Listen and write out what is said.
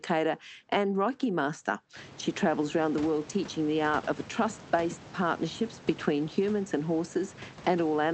and Reiki master. She travels around the world teaching the art of trust based partnerships between humans and horses and all